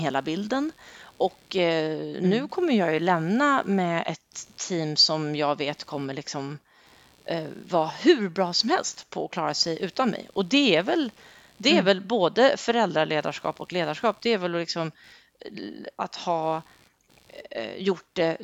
hela bilden. Och eh, mm. nu kommer jag ju lämna med ett team som jag vet kommer liksom eh, vara hur bra som helst på att klara sig utan mig. Och det är väl, det är mm. väl både föräldraledarskap och ledarskap. Det är väl liksom eh, att ha eh, gjort det